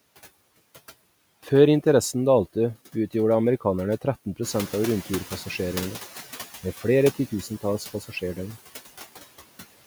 Før interessen dalte , utgjorde amerikanerne 13 prosent av rundturpassasjerene, med flere titusentalls passasjerdøgn.